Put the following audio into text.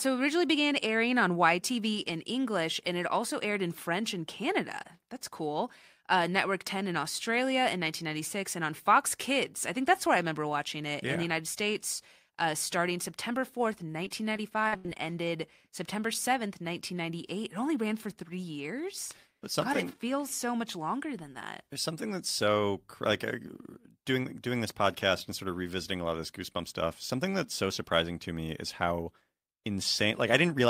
So originally began airing on YTV in English, and it also aired in French in Canada. That's cool. Uh, Network 10 in Australia in 1996, and on Fox Kids. I think that's where I remember watching it yeah. in the United States uh, starting September 4th, 1995, and ended September 7th, 1998. It only ran for three years. God, it feels so much longer than that. There's something that's so like uh, doing doing this podcast and sort of revisiting a lot of this goosebump stuff. Something that's so surprising to me is how insane. Like I didn't realize